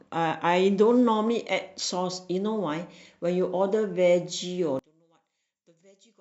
I I don't normally add sauce you know why when you order veggie or don't know what the veggie